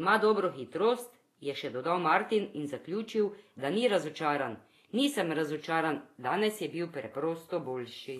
Ima dobro hitrost," je še dodal Martin in zaključil, da ni razočaran: "Nisem razočaran, danes je bil preprosto boljši.